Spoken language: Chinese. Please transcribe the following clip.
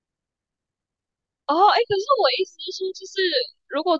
哦，哎，可是我意思是说，就是如果